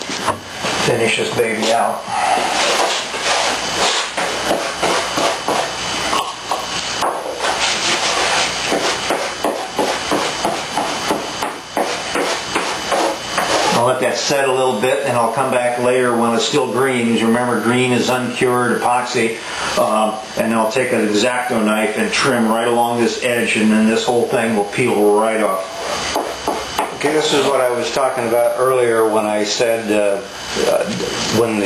Finish this baby out. I'll let that set a little bit and I'll come back later when it's still green because remember green is uncured epoxy um, and I'll take an X-Acto knife and trim right along this edge and then this whole thing will peel right off. Okay, this is what I was talking about earlier when I said uh, uh, when